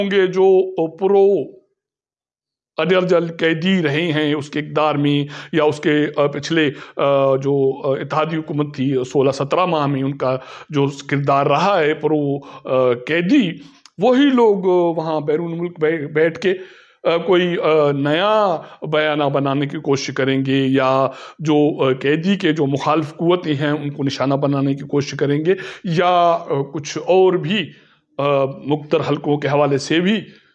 होंगे जो प्रो अदल जल कैदी रहे हैं उसके इकदार में या उसके पिछले जो इतिहादी हुकूमत थी सोलह सत्रह माह में उनका जो किरदार रहा है पर वो कैदी वही लोग वहाँ बैरून मुल्क बैठ के कोई नया बयाना बनाने की कोशिश करेंगे या जो कैदी के जो मुखालफ कुतें हैं उनको निशाना बनाने की कोशिश करेंगे या कुछ और भी मुख्तर हलकों के हवाले से भी